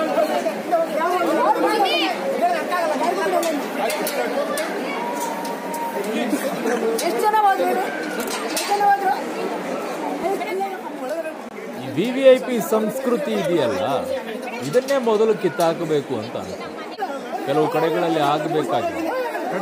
V V I P ಸಂಸ್ಕೃತಿ ಇದೆಯಲ್ಲ ಇದನ್ನೇ ಮೊದಲು ಕಿತ್ತಾಕಬೇಕು ಅಂತ ಕೆಲವು ಕಡೆಗಳಲ್ಲಿ ಆಗಬೇಕಾಗಿದೆ